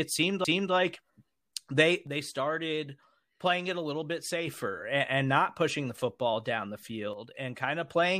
it seemed like they they started – playing it a little bit safer and, and not pushing the football down the field and kind of playing